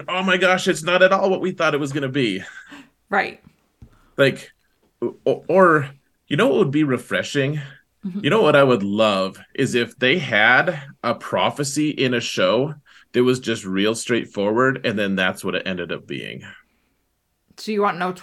oh my gosh it's not at all what we thought it was going to be right like or, or you know what would be refreshing? Mm-hmm. You know what I would love is if they had a prophecy in a show that was just real straightforward, and then that's what it ended up being. So you want no